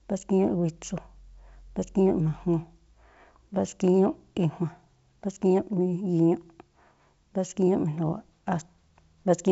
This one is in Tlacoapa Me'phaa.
mbá skíñúꞌ i̱witsu, mbá skíñúꞌ i̱majŋu, mbá skíñúꞌ i̱juan, mbá skíñúꞌ i̱migiñuꞌ, mbá skíñúꞌ i̱mijnagu̱wa̱ꞌ, mbá skíñúꞌ